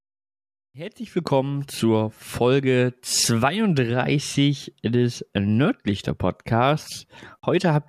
Herzlich willkommen zur Folge 32 des Nördlichter Podcasts. Heute habt